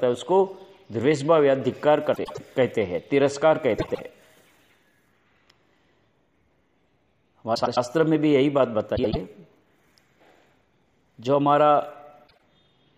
है उसको द्वेषभाव या धिक्कार करते कहते हैं तिरस्कार कहते हैं हमारे शास्त्र में भी यही बात बताइए जो हमारा